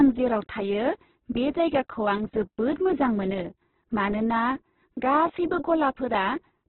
जेराव थायो बे जायगाखौ आं जोबोद मोजां मोनो, मानोना गासैबो गलाफोरा